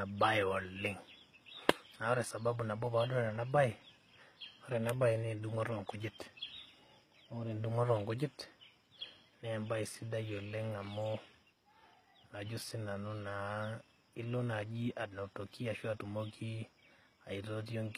baye oleng naa ore sababu nabo paanyorr ena baye, ore ena baye naa endung'oto onkujit naa ore endung'oto onkujit naa embaye sidai oleng amu ajo sinanu naa ilo naaji anotoki ashu atumoki aitotio